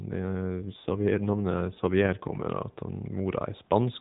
Xavier Navnet Xavier kommer av at han mora er spansk.